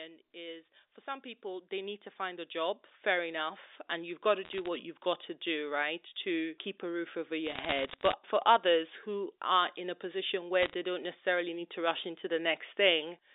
is for some people, they need to find a job, fair enough, and you've got to do what you've got to do, right, to keep a roof over your head. But for others who are in a position where they don't necessarily need to rush into the next thing,